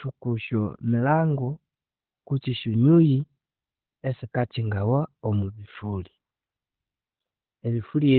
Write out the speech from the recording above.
kosyo milangu kutsi esyonyuyi esikakyingawa omo bifulhi, ebifulhi